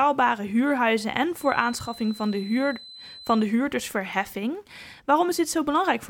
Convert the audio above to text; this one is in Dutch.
betaalbare huurhuizen en voor aanschaffing van de, huur, van de huurdersverheffing. Waarom is dit zo belangrijk voor